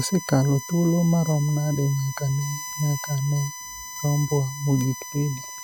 osekalo thuolo marom nade nyaka ne nyaka ne rombwa mogik bedi ?